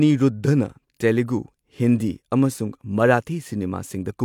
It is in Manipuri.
ꯑꯅꯤꯔꯨꯗꯙꯅ ꯇꯦꯂꯨꯒꯨ, ꯍꯤꯟꯗꯤ, ꯑꯃꯁꯨꯡ ꯃꯔꯥꯊꯤ ꯁꯤꯅꯦꯃꯥꯁꯤꯡꯗ